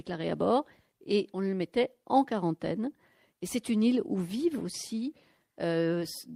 déclarée à bord, et on le mettait en quarantaine. Et c'est une île où vivent aussi euh,